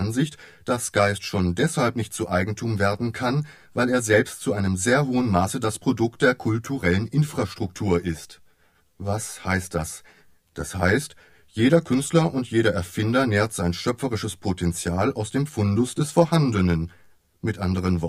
Ansicht, dass Geist schon deshalb nicht zu Eigentum werden kann, weil er selbst zu einem sehr hohen Maße das Produkt der kulturellen Infrastruktur ist. Was heißt das? Das heißt, jeder Künstler und jeder Erfinder nährt sein schöpferisches Potenzial aus dem Fundus des Vorhandenen. Mit anderen